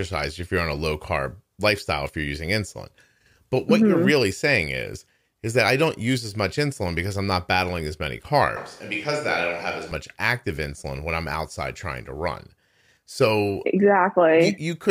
exercise if you're on a low carb lifestyle if you're using insulin but what mm-hmm. you're really saying is is that I don't use as much insulin because I'm not battling as many carbs. And because that, I don't have as much active insulin when I'm outside trying to run. So Exactly. You, you could